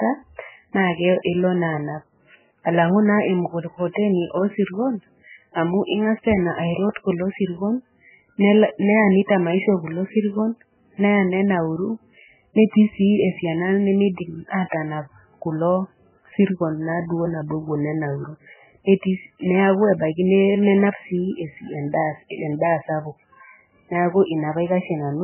naa elo naa anap. Alang'u naa emukokoteni oosirkon amu ing'as tena airot kulo sirkon neya neitamaisho kulo sirkon neya nenauru, netii sii esiana nemeidim atanap kulo sirkon naa duo nabo ewuo nenauru neaku ebaiki nemenap sii endaa sapuk, neaku ina paikashie nanu